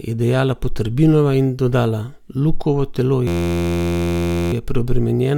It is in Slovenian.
je dejala Poterbinova in dodala: "Lukovo telo je preobremenjeno